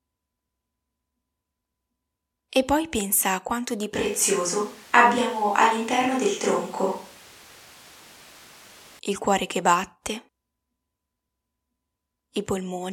E poi pensa a quanto di prezioso abbiamo all'interno del tronco. Il cuore che batte, i polmoni,